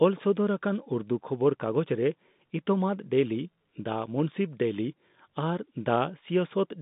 ᱚᱞᱥᱚᱫᱚᱨ ᱟᱠᱟᱱ ᱩᱨᱫᱩ ᱠᱷᱚᱵᱚᱨ ᱠᱟᱜᱚᱡᱽ ᱨᱮ Etemaad daily, the Munsif daily ᱟᱨ ᱫᱟ ᱥᱤᱭᱟᱥᱚᱛ